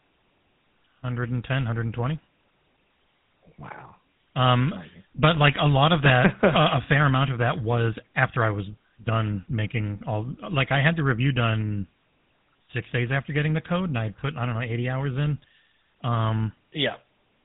110, 120. Wow. Um, but like a lot of that, a fair amount of that was after I was done making all. Like I had the review done six days after getting the code, and I put I don't know eighty hours in. Um, yeah.